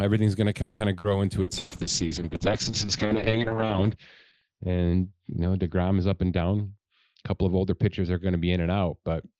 everything's going to kind of grow into itself this season. But Texas is kind of hanging around, and you know Degrom is up and down. A couple of older pitchers are going to be in and out, but